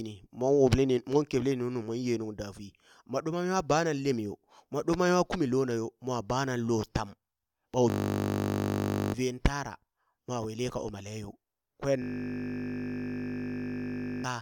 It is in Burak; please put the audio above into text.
shini mon wublini mon kebleni nunu moŋ ye nung daa fui mo duma nwa bana lem yo, mo duma nwa kumi lonayo mwa banaŋ lo tam ɓa woɓe ven tara mwa wili ka umaleyo, kwen kaa